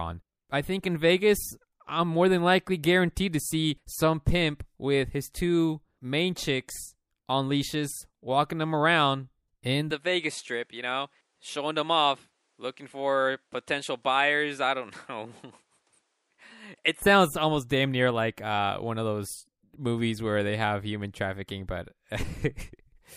on. I think in Vegas, I'm more than likely guaranteed to see some pimp with his two main chicks on leashes walking them around in the Vegas Strip, you know, showing them off, looking for potential buyers. I don't know. it sounds almost damn near like uh, one of those movies where they have human trafficking, but.